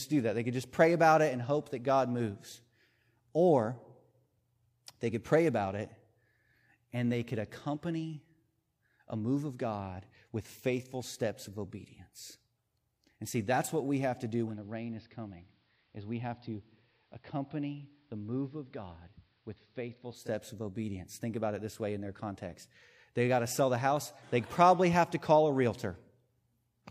do that. They could just pray about it and hope that God moves. Or they could pray about it and they could accompany a move of God with faithful steps of obedience. And see, that's what we have to do when the rain is coming, is we have to accompany the move of God with faithful steps of obedience. Think about it this way in their context. They got to sell the house. They probably have to call a realtor,